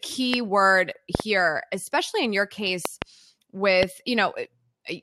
key word here, especially in your case, with, you know, eh,